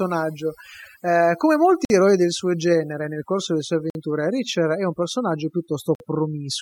personaggio. Eh, come molti eroi del suo genere nel corso delle sue avventure, Reacher è un personaggio piuttosto promiscuo.